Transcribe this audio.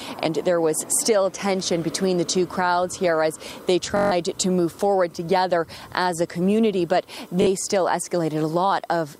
and there was still tension between the two crowds here as they tried to move forward together as a community, but they still escalated a lot of